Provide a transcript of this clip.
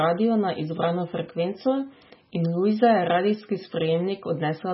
radio na izbrano frekvenco in Lujza je radijski sprejemnik odnesla